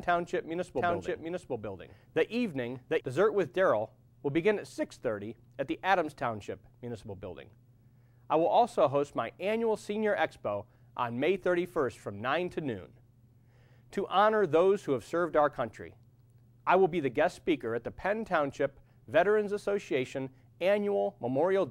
Township Municipal Building. The evening, Dessert with Daryl, will begin at 6.30 at the Adams Township Municipal Building. I will also host my annual Senior Expo on May 31st from 9 to noon to honor those who have served our country. I will be the guest speaker at the Penn Township Veterans Association annual Memorial